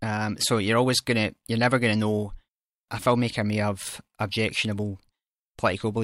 Um, so you're always gonna, you're never gonna know. A filmmaker may have objectionable political